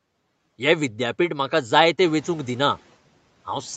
? हें विद्यापीठ म्हाका जाय तें वेंचूंक दिना. हांव